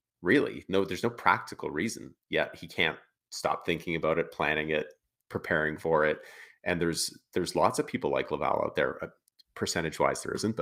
really. No, there's no practical reason. Yet he can't stop thinking about it, planning it, preparing for it. And there's there's lots of people like Laval out there. Uh, percentage wise, there isn't,